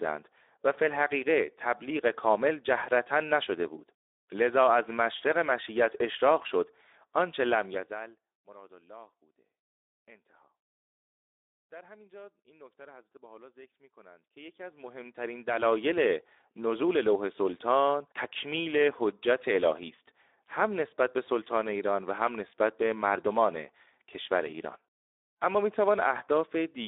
و حقیقه تبلیغ کامل جهرتا نشده بود لذا از مشرق مشیت اشراق شد آنچه لم یزل مراد الله بوده انتها در همینجا این نکته را حضرت حالا ذکر می کنند که یکی از مهمترین دلایل نزول لوح سلطان تکمیل حجت الهی است هم نسبت به سلطان ایران و هم نسبت به مردمان کشور ایران اما می توان اهداف دیگری